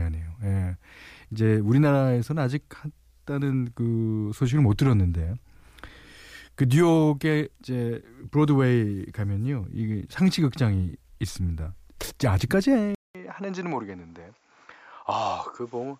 아니에요. 예. 이제 우리나라에서는 아직 갔다는 그 소식을 못 들었는데 그뉴욕의 이제 브로드웨이 가면요. 이게 상시 극장이 있습니다. 아직까지 하는지는 모르겠는데. 아, 그 보면